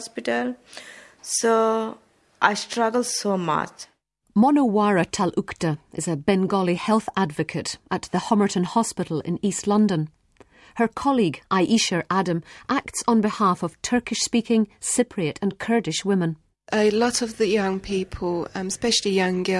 hospital, so I struggle so much. Monowara Talukdar is a Bengali health advocate at the Homerton Hospital in East London. Her colleague, Aisha Adam, acts on behalf of Turkish speaking Cypriot and Kurdish women a lot of the young people, um, especially young